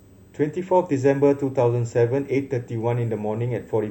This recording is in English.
twenty four December two thousand seven eight thirty one in the morning and forty three